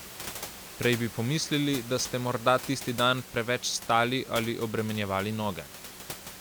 Prej bi pomislili, da ste morda tisti dan preveč stali ali obremenjevali noge.